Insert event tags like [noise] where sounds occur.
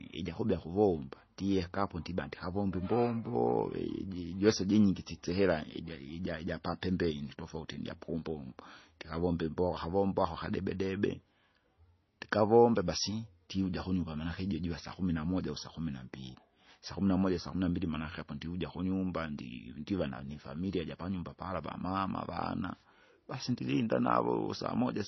ija kubya kuvomba ndiyeka apo ndiba ndikavombe imbombo [noise] jiji juwesa jinyingisisye hera iji- ija- ijapapembeni tofauti nijapumbombo, ndikavombe imbo havombo ako kadebe debe, ndikavombe basi ndivuja kunyumba manake ijo jiva sakumi na moja au sakumi nambili sakumi namoja sakumi nambili manake apo ndivuja kunyumba ndi- ndiva nane nifamilia japanyumba pala bamama avana, basi ndilinda navo samoja